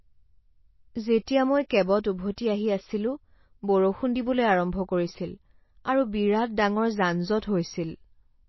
যেতিয়া মই কেবত উভতি আহি আছিলো, বৰষুণ দিবলৈ আৰম্ভ কৰিছিল আৰু বিৰাট ডাঙৰ যানজঁট হৈছিল।